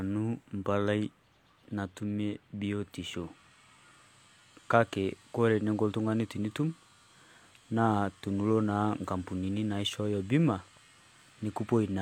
nanu mpalai natumie biotisho, kake kore ninko oltung'ani tinitum, naa tinilo naa nkampunini naishooyo bima, nikupuoi